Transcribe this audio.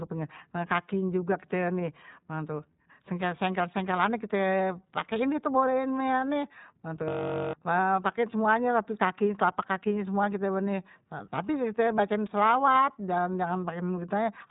kupingnye. ame kakiny juga kite ni ama sengkel sengkelannye kite pakein dah borehin yang pakein semuanye kaki, telapak kakinye tapi kite bacain sholawat jangan jangan pakein begigu aje,